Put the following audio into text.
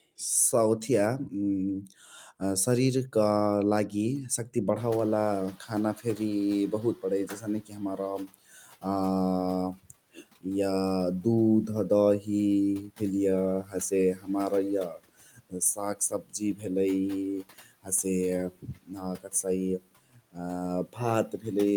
ओथिय शरिरक लागी शक्ती बण्हावके वाला खाना फेरी बहुत बणै । जसने कि हमार अ इअ दुध, दही भेलिय । हसे हमार इअ साग सब्जी भेलइ । हसे कथी कहसाइ अ भात भेलइ,